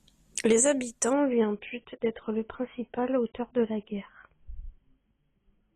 Les habitans lui imputent d'être le principal auteur de la guerre.